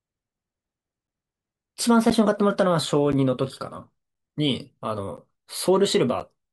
一番最初に買ってもらったのは小2の時かな。に、あの、ソウルシルバーっ